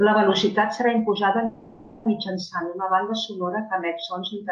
La velocitat serà imposada mitjançant una banda sonora que emet sons a